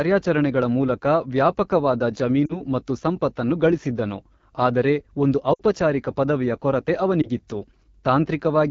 ಕಾರ್ಯಾಚರಣೆಗಳ ಮೂಲಕ ವ್ಯಾಪಕವಾದ ಜಮೀನು ಮತ್ತು ಸಂಪತ್ತನ್ನು ಗಳಿಸಿದ್ದನು, ಆದರೆ ಒಂದು ಔಪಚಾರಿಕ ಪದವಿಯ ಕೊರತೆ ಅವನಿಗಿತ್ತು ; ತಾಂತ್ರಿಕವಾಗಿ